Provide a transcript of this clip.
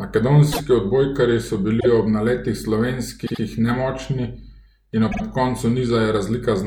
Makedonski odbojkarji so bili ob naletih slovenskih nemočni in ob koncu niza je razlika